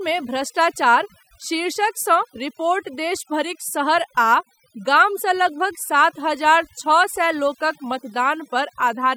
भ्रष्टाचार' शीर्षक सँ रिपोर्ट देश भरिक शहर आ गाम सँ लगभग सात हजार छओ सए लोकक मतदान पर आधारित